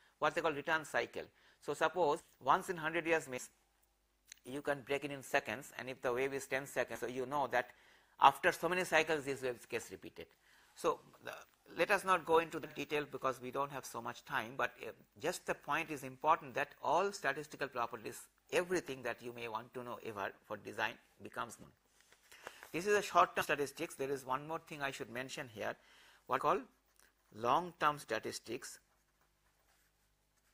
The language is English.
what they call return cycle. So, suppose once in 100 years means you can break it in seconds and if the wave is 10 seconds, so you know that after so many cycles this wave gets repeated. So, the let us not go into that detail because we do not have so much time, but uh, just the point is important that all statistical properties everything that you may want to know ever for design becomes known. This is a short term statistics there is one more thing I should mention here what called long term statistics.